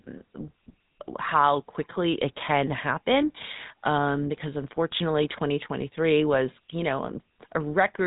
how quickly it can happen um, because unfortunately 2023 was you know um, a record